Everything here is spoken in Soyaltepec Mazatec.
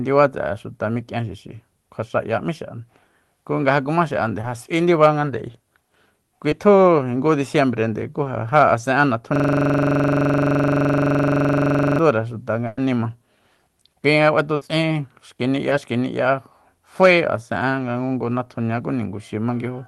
jindiba tse'e xuta mi'kien xixi kjua xa'ya m'í xi'a ku nga ja kumá xi'ande ja s'ui ndibanngande ayi kuitju ngu diciembrende ku ja ja asen'e natjunia tsure xuta nga ennima kuinga batuts'in xki ni'ya xki ni'ya fae asen'e nga ngungu natjunia ku niguxi manguiju